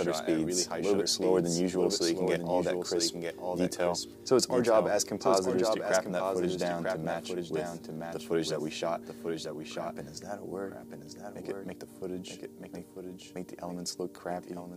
shot at really high shutter speeds, a little bit slower than usual so that you can get all that crisp detail. So it's our job as compositors to crapping that footage down to match with the footage that we shot. Crapping, is that a word? Make it, make the footage, make, make the elements